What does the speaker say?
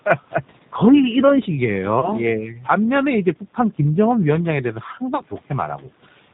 거의 이런 식이에요. 예. 반면에 이제 북한 김정은 위원장에 대해서 항상 좋게 말하고